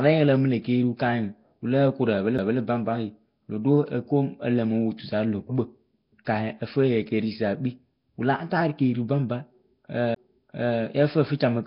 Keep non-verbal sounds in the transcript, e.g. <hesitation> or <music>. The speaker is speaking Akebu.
larɛŋ ǝlǝǝmɨ lekeriwu kanyɩŋ wɨlǝ korɨ pɨlɨ baŋba we wɨlo ɖo ǝko kanyɩŋ ǝlǝmɨ wɨ tusa rɨ lö gukpǝ. Kaɛ ǝfɨ ye kerisa ekpii wɨ láa taarɨ keriwu baŋba <hesitation> yǝ fɨ ǝfɨcamɨkǝ